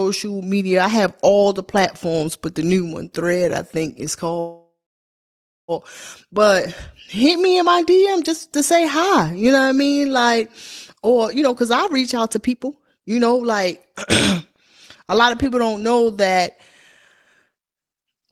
social media. I have all the platforms, but the new one, Thread, I think is called. But hit me in my DM just to say hi. You know what I mean? Like, or, you know, because I reach out to people, you know, like a lot of people don't know that